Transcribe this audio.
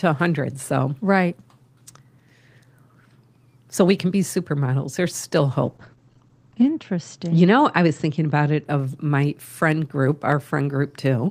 to 100, so. Right. So we can be supermodels. There's still hope. Interesting. You know, I was thinking about it of my friend group, our friend group too.